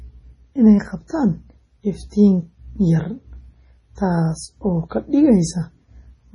inay qabtaan iftiin yar, taasoo ka dhigaysa